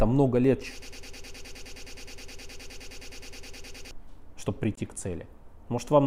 там много лет что-то чтобы прийти к цели. Может, вам